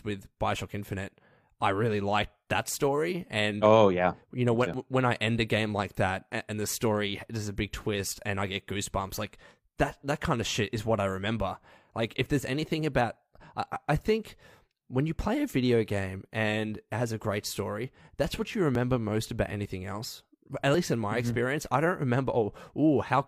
with Bioshock Infinite, I really liked that story and oh yeah you know when yeah. when i end a game like that and the story is a big twist and i get goosebumps like that that kind of shit is what i remember like if there's anything about i, I think when you play a video game and has a great story that's what you remember most about anything else at least in my mm-hmm. experience i don't remember oh ooh, how